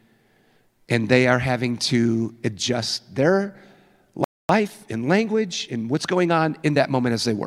and they are having to adjust their life and language and what's going on in that moment as they